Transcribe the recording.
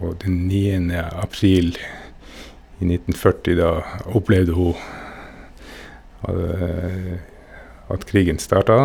Og den niende april i nitten førti, da opplevde hun at krigen starta.